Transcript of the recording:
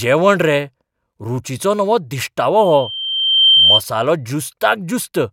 जेवण रे! रूचीचो नवो दिश्टावो हो. मसालो ज्युस्ताक ज्युस्त